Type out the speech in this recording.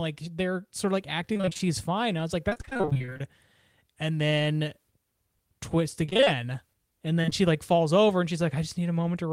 like they're sort of like acting like she's fine." And I was like, "That's kind of weird." And then twist again. And then she like falls over and she's like, "I just need a moment to rest."